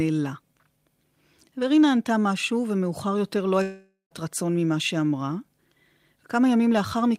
לה? ורינה ענתה משהו, ומאוחר יותר לא רצון ממה שאמרה. כמה ימים לאחר